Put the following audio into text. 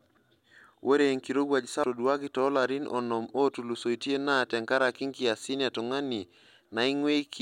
Ore enkirowuaj sapuk natoduaki toolarin onom ootulusoitie naa tenkaraki nkiasin e tungani naingweiki